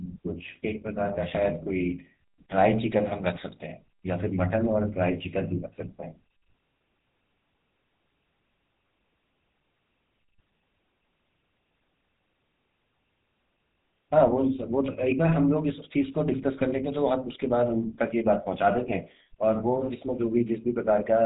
कुछ एक प्रकार का शायद कोई ड्राई चिकन हम रख सकते हैं या फिर मटन और ड्राई चिकन भी रख सकते हैं हाँ वो वो तो एक बार हम लोग इस चीज़ को डिस्कस कर लेंगे तो हम उसके बाद उन तक ये बात पहुंचा देंगे और वो इसमें जो भी जिस भी प्रकार